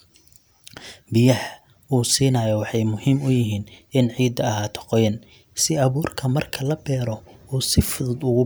Biyaha uu siinayo waxay muhiim u yihiin in ciidda ahaato qoyan, si abuurka marka la beero uu si fudud ugu